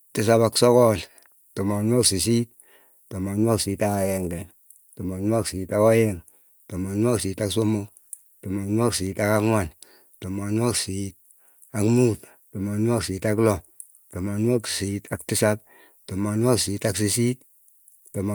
sisit tamanwagik sisit ak ageng'e, tamanwagik sisit ak aeng, tamanwagik sisit ak somok, tamanwagik sisit ak angwan, tamanwagik sisit ak muut, tamanwagik sisit ak loo, tamanwagik sisit ak tisap tamanwagik sisit ak sisit,